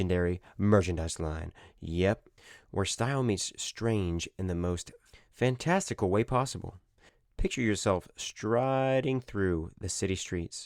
legendary merchandise line. Yep, where style meets strange in the most fantastical way possible. Picture yourself striding through the city streets,